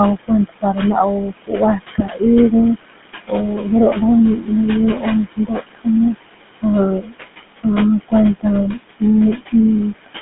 kuent para nau kauep kaeng de ru ndujuy mjau lnu ndu te aa kuent iii